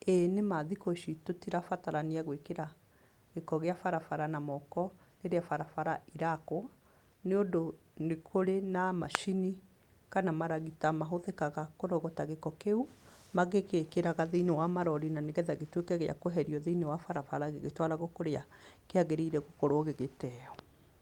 Ĩĩ nĩma thikũ ici tũtirabatarania gwĩkĩra gĩko gĩa barabara na moko rĩrĩa bara bara irakwo, nĩ ũndũ nĩ kũrĩ na macini kana maragita mahũthĩkaga kũrogota gĩko kĩu magĩgĩkagĩra thĩiniĩ wa marori na nĩgetha gĩtuĩke gĩa kweherio thĩini wa barabara gĩgĩtwaragwo kũrĩa kĩagĩrĩire gũkorwo gĩgĩteo.